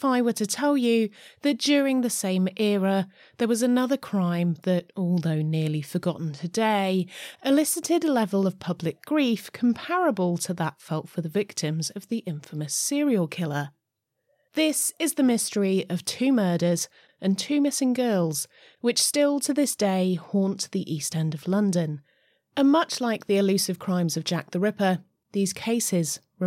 I were to tell you that during the same era, there was another crime that, although nearly forgotten today, elicited a level of public grief comparable to that felt for the victims of the infamous serial killer? This is the mystery of two murders and two missing girls, which still to this day haunt the East End of London. And much like the elusive crimes of Jack the Ripper, these cases